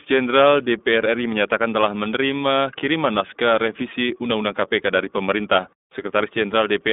Jenderal DPR RI menyatakan telah menerima kiriman naskah revisi Undang-Undang KPK dari pemerintah. Sekretaris Jenderal DPR